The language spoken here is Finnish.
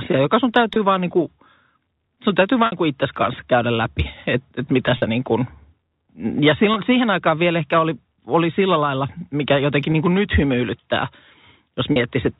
asia, joka sun täytyy vaan niin kuin, sun täytyy vaan niin kuin kanssa käydä läpi, että et mitä sä niin ja silloin, siihen aikaan vielä ehkä oli, oli sillä lailla, mikä jotenkin niin kuin nyt hymyilyttää, jos miettisi, että